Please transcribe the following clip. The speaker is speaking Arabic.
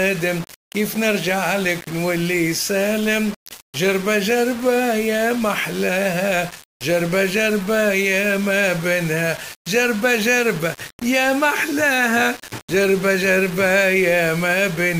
نادم كيف نرجع لك نولي سالم جربة جربة يا محلاها جربة جربة يا ما بنها جربة جربة يا محلاها جربة جربة يا ما بنها